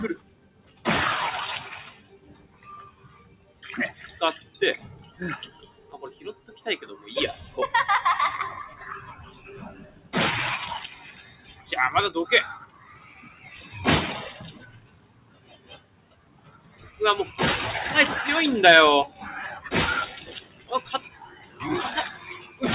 るってあこれ拾っときたいけどもういいやこうじゃあまだどけうわもうな前強いんだよあかっうわ邪